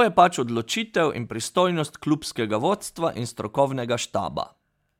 je pač odločitev in pristojnost klubskega vodstva in strokovnega štaba.